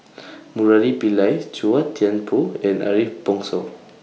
Murali Pillai Chua Thian Poh and Ariff Bongso